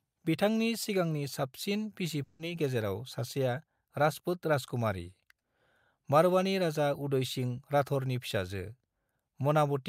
बिथांनि सिगांनि साबसिन बिसिफोरनि गेजेराव सासेआ राजपूत राजकुमारी, मारवाड़नि राजा उदय सिंह राठौरनि फिसाजो, मनावती